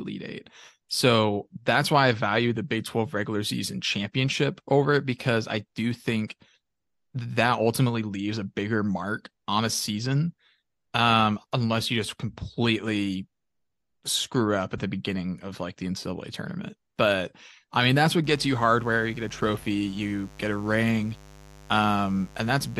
Elite Eight. So that's why I value the Big 12 regular season championship over it because I do think that ultimately leaves a bigger mark on a season, um, unless you just completely screw up at the beginning of like the NCAA tournament. But I mean, that's what gets you hardware. You get a trophy, you get a ring, um, and that's